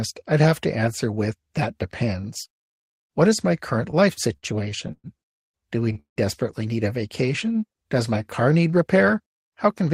I'd have to answer with that depends. What is my current life situation? Do we desperately need a vacation? Does my car need repair? How convinced